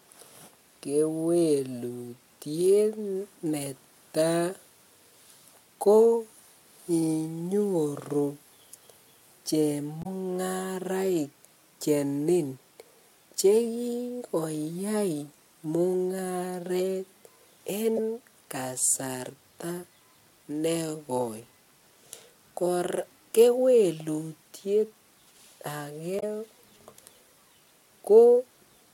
Kewelutiet netaa koinyoru chemungaraik chenin chekikoyai mungaret en kasartanekoi, kewelutiet akee ko